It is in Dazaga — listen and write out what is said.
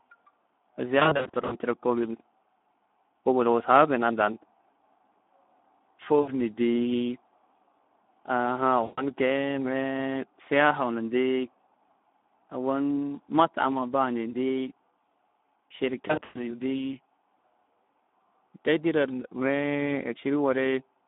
ziyaderu turomtire ôllu wasa ginna dani fôr ni dîi ‹hesitation› kôi mire siyaha na dîi owon kôi mutaba ba na dîi šerkata na dîi te jillannu mire êriši niŋoore